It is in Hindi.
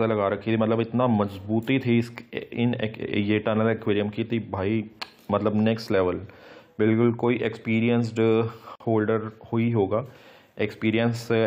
लगा रखी थी मतलब इतना मजबूती थी इस इन एक, ये टनल एक्वेरियम की थी भाई मतलब नेक्स्ट लेवल बिल्कुल कोई एक्सपीरियंसड होल्डर ही होगा एक्सपीरियंस